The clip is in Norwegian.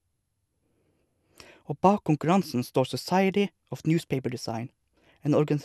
Og bak konkurransen står Society of Newspaper Design, en